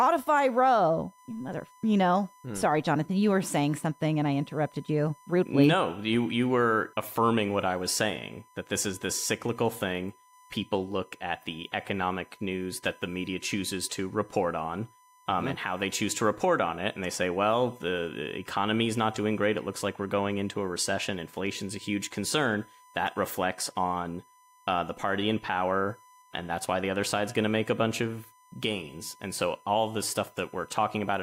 codify Roe. You mother, you know. Hmm. Sorry, Jonathan, you were saying something and I interrupted you rudely. No, you you were affirming what I was saying that this is this cyclical thing. People look at the economic news that the media chooses to report on. Um, mm-hmm. And how they choose to report on it. And they say, well, the, the economy is not doing great. It looks like we're going into a recession. Inflation's a huge concern. That reflects on uh, the party in power, and that's why the other side's going to make a bunch of gains. And so all the stuff that we're talking about